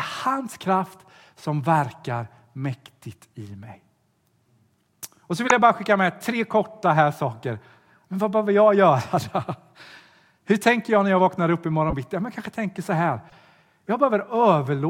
hans kraft som verkar mäktigt i mig. Och så vill jag bara skicka med tre korta här saker. Men vad behöver jag göra? Då? Hur tänker jag när jag vaknar upp i bitti? jag kanske tänker så här. Jag behöver överlåta